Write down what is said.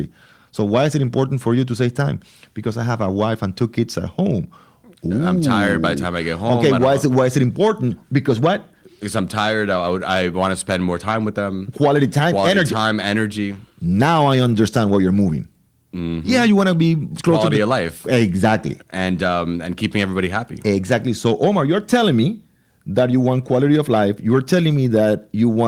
So why is it important for you to save time? Because I have a wife and two kids at home. Ooh. I'm tired by the time I get home. Okay, why is it why is it important? Because what? because I'm tired. I I want to spend more time with them. Quality time, quality energy. time, energy. Now I understand why you're moving. Mm-hmm. Yeah, you want to be close quality to the, of life. Exactly. And um, and keeping everybody happy. Exactly. So Omar, you're telling me that you want quality of life. You're telling me that you